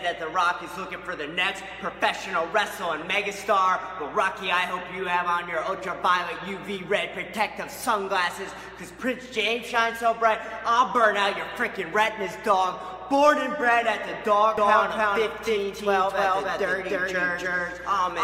that The Rock is looking for the next professional wrestling megastar. but Rocky, I hope you have on your ultraviolet UV red protective sunglasses, cause Prince James shines so bright, I'll burn out your freaking retinas, dog. Born and bred at the dog pound of 1512 at the Dirty Jerks. I'm